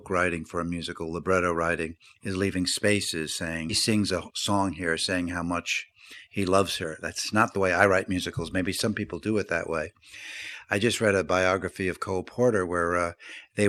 writing for a musical, libretto writing, is leaving spaces saying, he sings a song here saying how much he loves her. That's not the way I write musicals. Maybe some people do it that way. I just read a biography of Cole Porter where uh, they